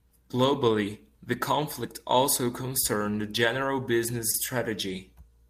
Globally, the conflict also concerned the general business strategy.